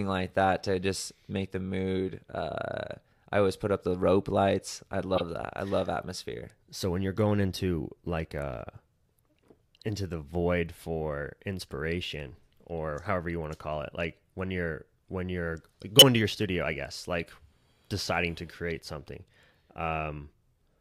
like that to just make the mood. Uh, I always put up the rope lights. I love that. I love atmosphere. So when you're going into like a uh, into the void for inspiration or however you want to call it, like when you're when you're going to your studio, I guess, like deciding to create something. Um